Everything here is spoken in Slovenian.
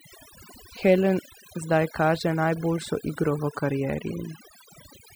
Helen zdaj kaže najboljšo igro v karieri.